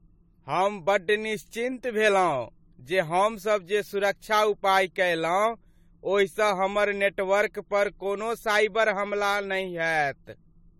हम बड्ड निश्चिंत भेलहुं जे हमसभ जे सुरक्षा उपाय कयलहुँ ओहिसँ हमर नेटवर्क पर कोनो साइबर हमला नहि हेत ।